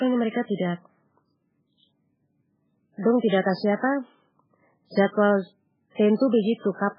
ni mereka tidak, dong tidak kasih jadwal tentu begitu kapan